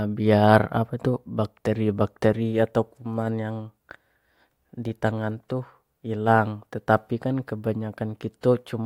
biar apa tuh bakteri-bakteri atau kuman yang di tangan tuh hilang tetapi kan kebanyakan gitu cuma